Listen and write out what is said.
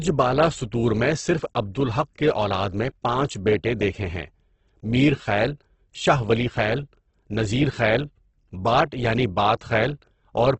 بالا سطور میں صرف عبد الحق کے اولاد میں پانچ بیٹے دیکھیں ہٖں، میر خیل، شاہ ولی خیل، نظیر خیل، باٹ یعنی باټ خیل اور